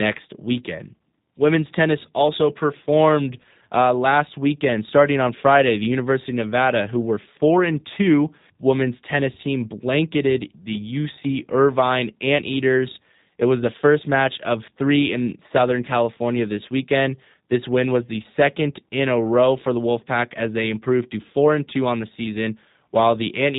next weekend. Women's tennis also performed uh, last weekend, starting on Friday. The University of Nevada, who were four and two, women's tennis team blanketed the UC Irvine Anteaters. It was the first match of three in Southern California this weekend. This win was the second in a row for the Wolfpack as they improved to 4 and 2 on the season, while the